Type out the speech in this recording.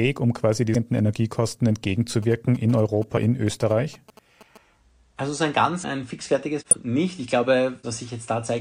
Weg, um quasi diesen steigenden Energiekosten entgegenzuwirken in Europa, in Österreich? Also so ein ganz ein fixfertiges nicht. Ich glaube, was sich jetzt da zeigt,